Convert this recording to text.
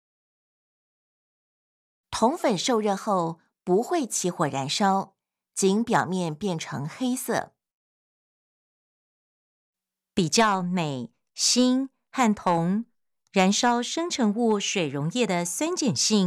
铜粉受热后不会起火燃烧，仅表面变成黑色。比较镁、锌和铜燃烧生成物水溶液的酸碱性